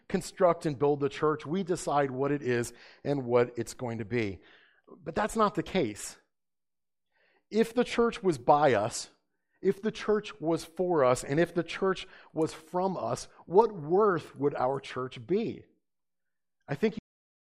construct and build the church, we decide what it is and what it's going to be. But that's not the case. If the church was by us, if the church was for us, and if the church was from us, what worth would our church be? I think